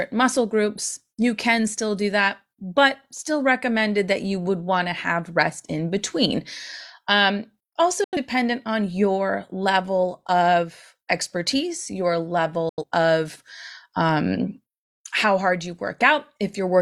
muscle groups, you can still do that but still recommended that you would want to have rest in between. Um, also, dependent on your level of expertise, your level of um, how hard you work out, if you're